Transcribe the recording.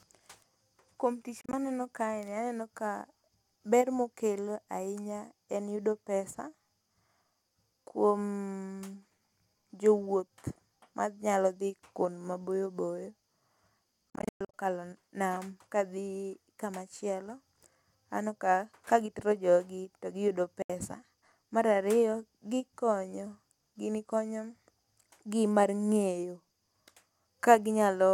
Kuom tich maneno kae ni aneno ka ber mokelo ahinya en yudo pesa kuom jowuoth manyalo dhi kuond maboyo boyo, manyalo kalo nam kadhi kamachielo, aneno ka kagi jogi to ginyudo pesa, mar ariyo gikonyo, gini konyo gi mar ngeyo ka ginyalo